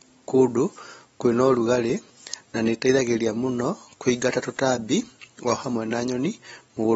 kũndũ kwĩna ũrugarĩ na nĩ iteithagĩrĩria mũno kũingata tũtambi ohamwe na nyoni